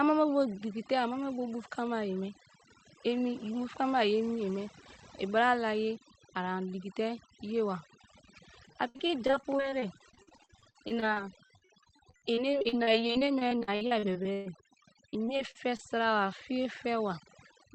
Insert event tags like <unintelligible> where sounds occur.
ama me bio digi te̠ ámá me bio butkamaiye me <unintelligible> ibra laya arani digi ye wa, a piki ja pu erie ina <unintelligible> ina iyi ené me <unintelligible> ije be̠be̠, imie fe sira wa fíye fe wa